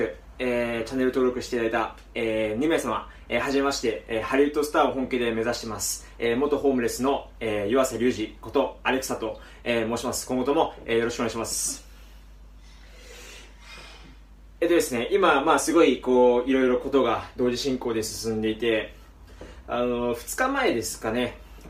く、えー、チャンネル登録していただいた、えー、2名様、えー、はじめまして、えー、ハリウッドスターを本気で目指してます、えー、元ホームレスの、えー、岩瀬隆二ことアレクサと、えー、申します。今後とも、えー、よろしくお願いします。えっとですね、今、まあ、すごい、こう、いろいろことが同時進行で進んでいて、あの、2日前ですかね、